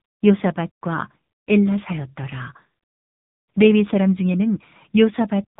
요사밭과 엘라사였더라. 레위 사람 중에는 요사밭과